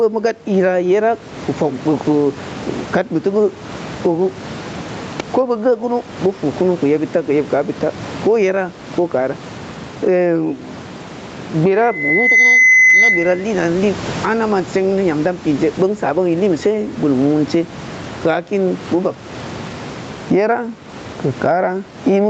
boo meu gad ira year keu fog ku-ku kad be teu geu ogeu ko boo gea kunu beu fukunu keu yab beud ta keu yeb ta kaa beud ta koo yerah ko karah gbera beu wuu teu kunu ma gbera lina anda man seng yam dan pin je beun isa beun in unbe se gulum wunse khakin beu bag yera keu kaarah ibeu